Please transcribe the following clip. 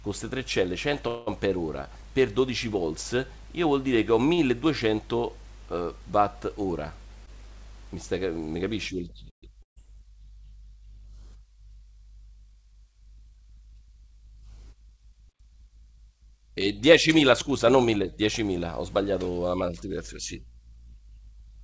queste tre celle 100 ampere ora per 12 volts, io vuol dire che ho 1200 eh, watt ora. Mi, stai, cap- mi capisci? E 10.000, scusa, non 1.000, 10.000, ho sbagliato la moltiplicazione, sì.